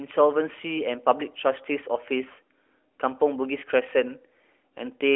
Insolvency and Public Trustee's Office Kampong Bugis Crescent and Tay